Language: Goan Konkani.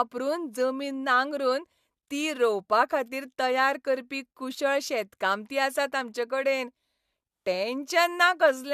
वापरून जमीन नांगरून ती रोंवपाखातीर तयार करपी कुशळ शेताकामती आसात आमचेकडेन. टॅन्शन ना कसलें.